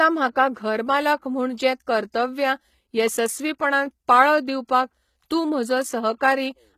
म्हाका घरमालक म्हूण जे कर्तव्यां येसस्वीपणान पाळो दिवपाक तूं म्हजो सहकारी